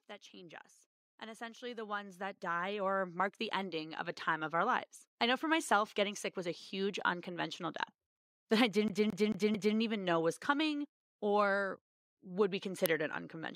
that change us, and essentially the ones that die or mark the ending of a time of our lives. I know for myself, getting sick was a huge unconventional death that I didn't even know was coming or would be considered an unconventional